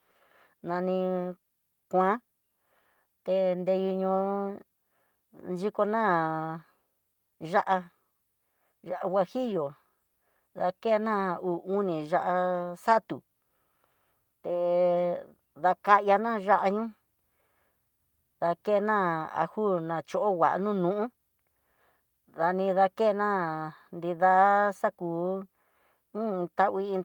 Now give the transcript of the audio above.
nani kuan té deyú ñoo, yukuná ya'á, ya'á huajillo dakena uu oni ya'á xatu, te dakayana ya'á ña dakena ajuna xhi ongua nunu, dani ndakena nrida xaku hun tangui